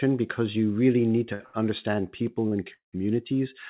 because you really need to understand people and communities,